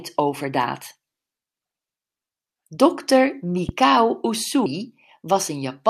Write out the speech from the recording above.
overdaad. Dr. Mikao Usui was een